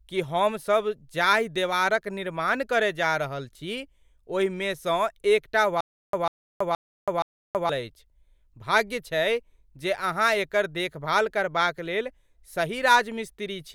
कि हम सब जाहिं देवारक निर्माण करय जाऽ रहल छी, ओहि मेसँ एकटा अछि? भाग्य छै जे अहाँ एकर देखभाल करबाक लेल सही राजमिस्त्री